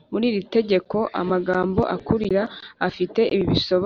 muri iri tegeko, amagambo akurikira afite ibi